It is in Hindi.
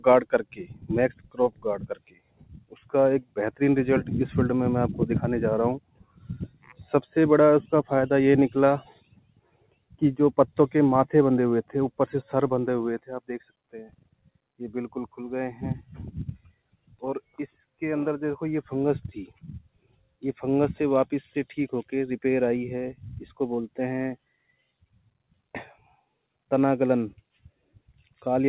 गार्ड करके मैक्स क्रॉप गार्ड करके उसका एक बेहतरीन रिजल्ट इस फील्ड में मैं आपको दिखाने जा रहा हूँ सबसे बड़ा उसका फ़ायदा ये निकला कि जो पत्तों के माथे बंधे हुए थे ऊपर से सर बंधे हुए थे आप देख सकते हैं ये बिल्कुल खुल गए हैं और इसके अंदर देखो ये फंगस थी ये फंगस से वापस से ठीक होके रिपेयर आई है इसको बोलते हैं तनागलन कालिया